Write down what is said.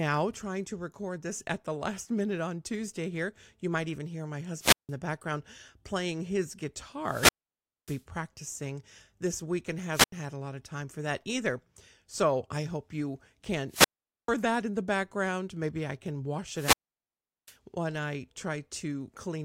now trying to record this at the last minute on Tuesday here. You might even hear my husband the background playing his guitar. practicing this week and hasn't had a lot of time for that either. So I hope you can that in the background. Maybe I can wash when I try to clean